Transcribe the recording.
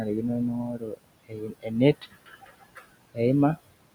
kenarikino pee inkoru enet, eima